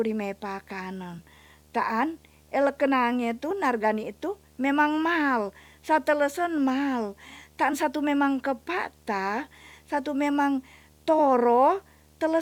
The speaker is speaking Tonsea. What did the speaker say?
kurime pakanen. taan elekenange tu narga nitu, memang mahal. satelesen mahal. taan satu memang kepa ta satu memang toro